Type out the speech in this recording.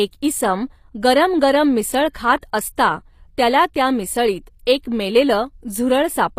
एक इसम गरमगरम मिसळ खात असता त्याला त्या मिसळीत एक मेलेल झुरळ सापडल.